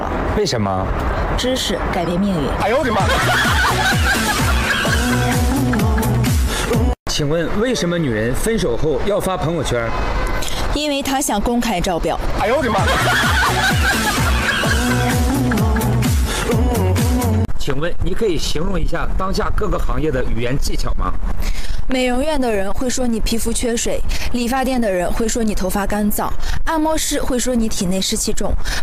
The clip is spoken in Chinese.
了。为什么？知识改变命运。哎呦我的妈！请问为什么女人分手后要发朋友圈？因为她想公开招标。哎呦我的妈！请问你可以形容一下当下各个行业的语言技巧吗？美容院的人会说你皮肤缺水，理发店的人会说你头发干燥，按摩师会说你体内湿气重，